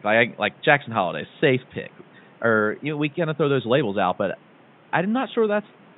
like like jackson holliday safe pick or you know we kind of throw those labels out but i'm not sure that's